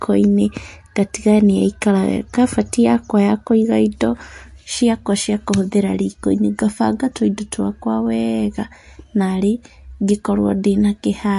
riko-inĩ ngatiga nĩyaikara wega. Kabati yakwa ya kũiga indo ciakwa cia kũhũthĩra riko-inĩ , ngabanga tũindo twakwa wega narĩ ngĩkorwo ndĩna